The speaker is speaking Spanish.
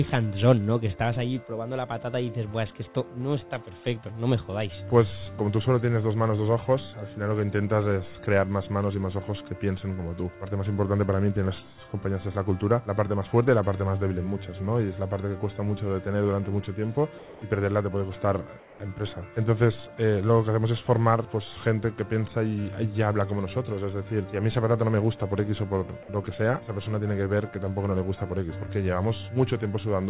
hands-on, ¿no? Que estabas ahí probando la patata y dices, bueno, es que esto no está perfecto, no me jodáis. Pues como tú solo tienes dos manos, dos ojos, al final lo que intentas es crear más manos y más ojos que piensen como tú. La parte más importante para mí en las compañías es la cultura, la parte más fuerte y la parte más débil en muchas, ¿no? Y es la parte que cuesta mucho de tener durante mucho tiempo y perderla te puede costar empresa. Entonces, eh, lo que hacemos es formar pues, gente que piensa y, y, habla como nosotros. Es decir, si a mí esa patata no me gusta por X o por lo que sea, esa persona tiene que ver que tampoco no le gusta por X, porque llevamos mucho tiempo sudando